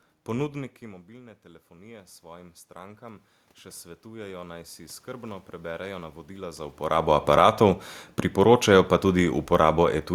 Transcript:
Ponudniki mobilne telefonije svojim strankam še svetujejo, naj si skrbno preberejo navodila za uporabo aparatov, priporočajo pa tudi uporabo